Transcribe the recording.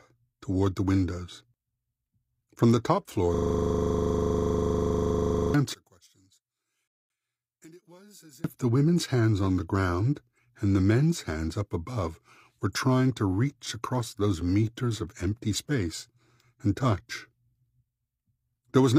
toward the windows. From the top floor, answer questions and it was as if the women's hands on the ground and the men's hands up above were trying to reach across those meters of empty space and touch. There was